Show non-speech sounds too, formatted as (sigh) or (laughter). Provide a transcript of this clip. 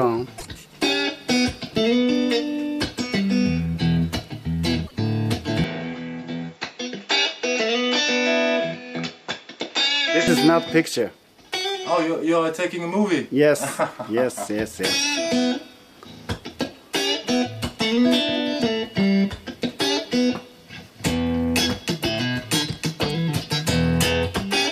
Go This is not picture. Oh, you're, you're taking a movie? Yes, (laughs) yes, yes, yes.